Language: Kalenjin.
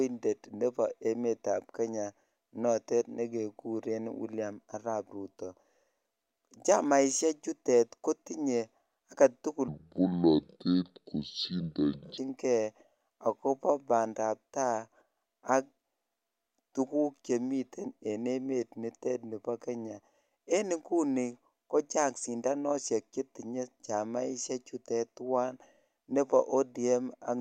notok kekuree